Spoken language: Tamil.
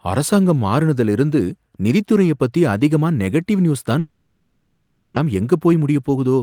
அரசாங்கம் மாறுனதுல இருந்து நிதித்துறைய பத்தி அதிகமா நெகடிவ் நியூஸ் தான் இதெல்லாம் எங்க போயி முடியப் போகுதோ,